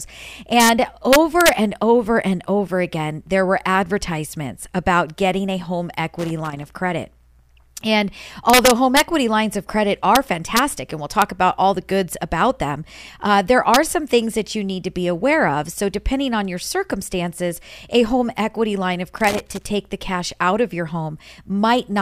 and over and over and over again again, there were advertisements about getting a home equity line of credit. And although home equity lines of credit are fantastic, and we'll talk about all the goods about them, uh, there are some things that you need to be aware of. So, depending on your circumstances, a home equity line of credit to take the cash out of your home might